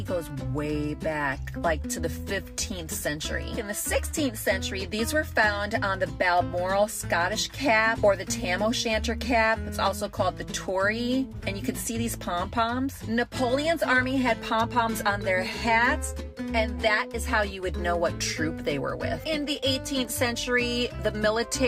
goes way back, like to the 15th century. In the 16th century, these were found on the Balmoral Scottish cap or the Tam O'Shanter cap. It's also called the toorie, and you can see these pom poms. Napoleon's army had pom poms on their hats, and that is how you would know what troop they were with. In the 18th century, the military